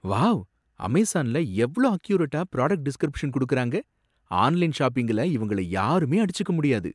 Wow! அமேசான்ல எவ்ளோ அக்யுரேட்டா பிராடக்ட் டிஸ்க்ரிப்ஷன் குடுக்கறாங்க! ஆன்லைன் ஷாப்பிங்ல இவங்கள யாருமே அடிச்சுக்க முடியாது!